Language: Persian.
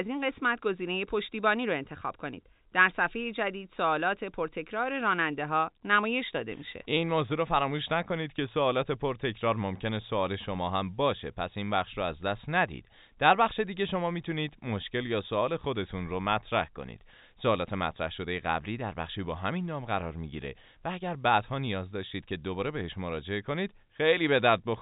این قسمت گزینه پشتیبانی رو انتخاب کنید در صفحه جدید سوالات پرتکرار راننده ها نمایش داده میشه. این موضوع رو فراموش نکنید که سوالات پرتکرار ممکنه سوال شما هم باشه. پس این بخش رو از دست ندید. در بخش دیگه شما میتونید مشکل یا سوال خودتون رو مطرح کنید. سوالات مطرح شده قبلی در بخشی با همین نام قرار میگیره و اگر بعدها نیاز داشتید که دوباره بهش مراجعه کنید خیلی به درد